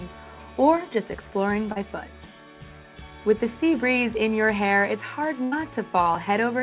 or just exploring by foot. With the sea breeze in your hair, it's hard not to fall head over